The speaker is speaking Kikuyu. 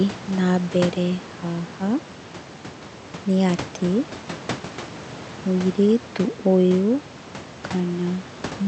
nambere haha nĩ atĩ, mũirĩtu ũyũ kana